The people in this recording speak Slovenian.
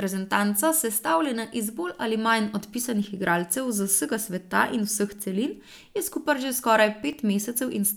Reprezentanca, sestavljena iz bolj ali manj odpisanih igralcev z vsega sveta in vseh celin, je skupaj že skoraj pet mesecev in